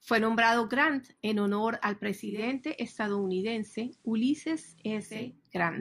Fue nombrado Grant en honor al presidente estadounidense Ulysses S. Grant.